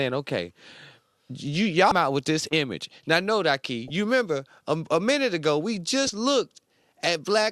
okay, you y'all out with this image. Now, know that key. You remember a, um, a minute ago we just looked at Black